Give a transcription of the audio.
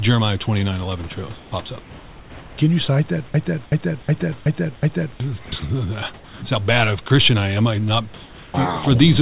Jeremiah twenty nine eleven shows pops up. Can you cite that It's how bad of Christian I am. I not for, wow. for, these